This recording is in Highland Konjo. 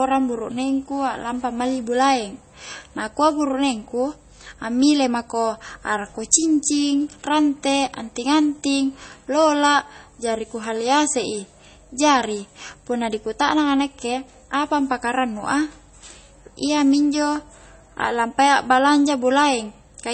urang buruknengku alampa malli bulaeng nakua burukneng ku ammile mako, arakko cincing, rante anting-anting, lola' jari ku halli asek i jari punna ri kutaknang a nakke apa angpaka rannu a iyaminjo a'lampa iya balanja bulaeng, ka